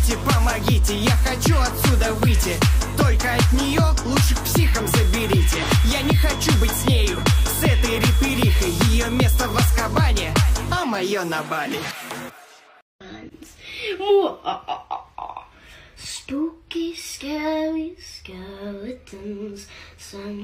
помогите, я хочу отсюда выйти. Только от нее лучше к заберите. Я не хочу быть с нею, с этой реперихой. Ее место в Аскабане, а мое на Бали. Му, ну, а, а, а. Spooky, scary skeletons send